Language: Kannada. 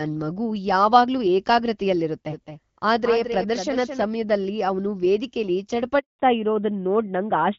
ನನ್ ಮಗು ಯಾವಾಗ್ಲೂ ಏಕಾಗ್ರತೆಯಲ್ಲಿರುತ್ತೆ, ಆದ್ರೆ ಪ್ರದರ್ಶನದ್ ಸಮ್ಯದಲ್ ಅವ್ನು ವೇದಿಕೆಲಿ ಚಡಪಡಿಸ್ತಾ ಇರೋದನ್ ನೋಡ್ ನಂಗ್